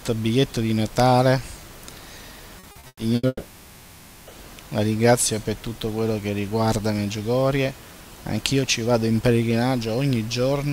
biglietto di Natale signora la ringrazio per tutto quello che riguarda Meggiugorie anch'io ci vado in pellegrinaggio ogni giorno